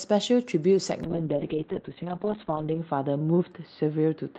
special tribute segment dedicated to Singapore's founding father moved several to